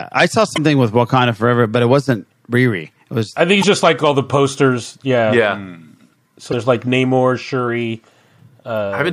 I saw something with Wakanda Forever, but it wasn't Riri. It was. I think it's just like all the posters. Yeah, yeah. Hmm. so there's like Namor, Shuri. Uh, I haven't